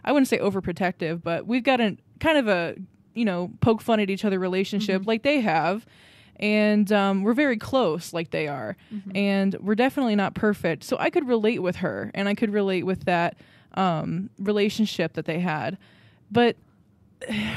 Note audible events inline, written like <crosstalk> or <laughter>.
I wouldn't say overprotective, but we've got a kind of a you know, poke fun at each other relationship mm-hmm. like they have. And um, we're very close, like they are. Mm-hmm. And we're definitely not perfect. So I could relate with her and I could relate with that um, relationship that they had. But <sighs> her